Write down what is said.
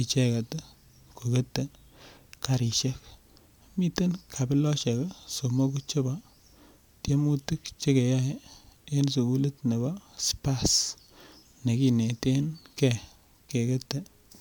icheget kokete karishek miten kabiloshek somoku chebo tiemutik chekeyoi eng' sukulit nebo Spurs nekineten gei kekete